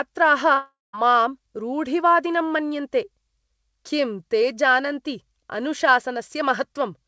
छात्राः माम् रूढिवादिनं मन्यन्ते! किं ते जानन्ति अनुशासनस्य महत्त्वम्?